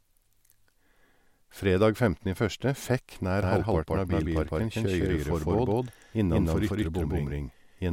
Fredag 15.1 fekk nær halvparten av bilparken køyreforbod innanfor ytre bomring,